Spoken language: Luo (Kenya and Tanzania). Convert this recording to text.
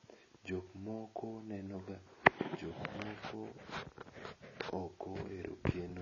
jok moko neno ga jo moko ok ohero keno